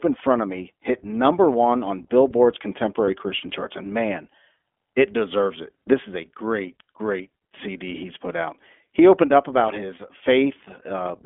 in Front of Me, hit number one on Billboard's contemporary Christian charts. And man, it deserves it. This is a great, great CD he's put out. He opened up about his faith. Uh,